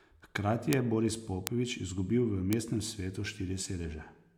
Hkrati je Boris Popovič izgubil v mestnem svetu štiri sedeže.